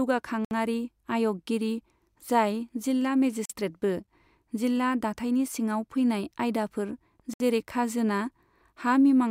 जौगाखांआरि आय'गगिरि, जाय जिल्ला मेजिसट्रेटबो, जिल्ला दाथायनि सिङाव फैनाय आयदाफोर जेरै खाजोना, हा मिमांसा,